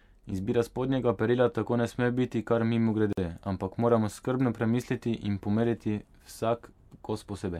Izbira spodnjega perila tako ne sme biti kar mimogrede, ampak moramo skrbno premisliti in pomeriti vsak kos posebej.